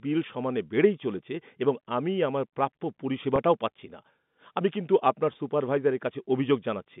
বিল সমানে বেড়েই চলেছে এবং আমি আমার প্রাপ্য পরিষেবাটাও পাচ্ছি না। আমি কিন্তু আপনার সুপারভাইজারের কাছে অভিযোগ জানাচ্ছি।